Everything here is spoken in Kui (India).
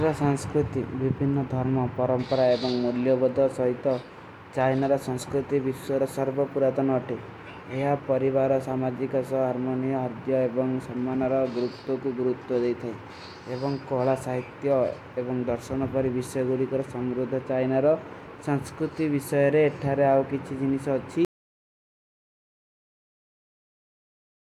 ଔର ସଂସ୍କୁତି, ଵିପିନ ଧର୍ମ, ପରଂପରା, ଏବଂଗ ମୁଦଲ୍ଯୋ ବଦ୍ଧା ସହୀତ ଚାଈନ। ଔର ସଂସ୍କୁତି ଵିଶ୍ଵର ସର୍ଵପୁରାତନ ଅଠେ। ଏହା ପରିଵାରା, ସାମାଜୀକାସା, ହର୍ମଣିଯା। ହର୍ଜ୍ଯା ଏବଂଗ ସଂମନ ଔର ଗୁରୁକ୍ତୋ କୁ ଗୁରୁକ୍ତୋ ଦେ ଥେ। ଏବଂଗ କୋଲା ସାହିତ୍ଯୋ ଏବଂଗ ଦର୍ଶନ ପରୀ ଵିଶ୍ଵର ଗୁରୀ କର ସମ୍ରୁଧା। ଚାଈନ ଔର ସଂସ୍କୁତି ଵିଶ୍ଵରେ ଏଠାରେ ଆଓ କୀ ଚୀଜିନୀସ ହୋଚୀ।